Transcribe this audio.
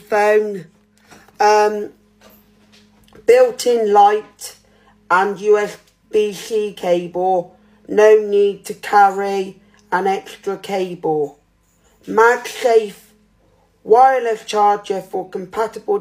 phone, um, built-in light and USB-C cable. No need to carry an extra cable. MagSafe wireless charger for compatible